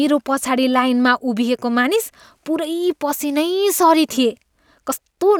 मेरो पछाडि लाइनमा उभिएको मानिस पुरै पसिनैसरि थिए, कस्तो